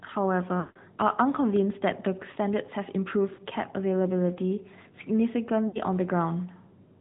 however are unconvinced that the standards have improved cab availability significantly on the ground